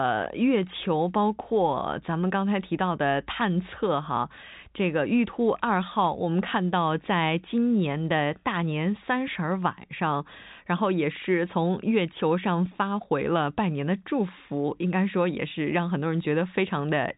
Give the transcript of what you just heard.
个月球，包括咱们刚才提到的探测哈，这个玉兔二号，我们看到在今年的大年三十儿晚上，然后也是从月球上发回了拜年的祝福，应该说也是让很多人觉得非常的